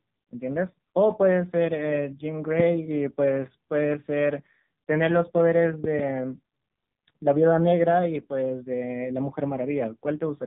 ¿entiendes? O puede ser eh, Jean Grey y pues puede ser tener los poderes de la Viuda Negra y pues de la Mujer Maravilla. ¿Cuál te gustaría?